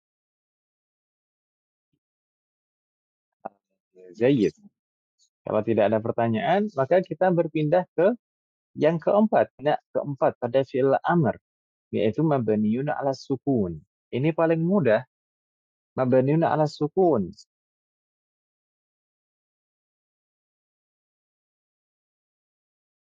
Zaid. Kalau tidak ada pertanyaan, maka kita berpindah ke yang keempat, bina keempat pada fi'il amr, yaitu mabniyun ala sukun. Ini paling mudah, mabniyun ala sukun.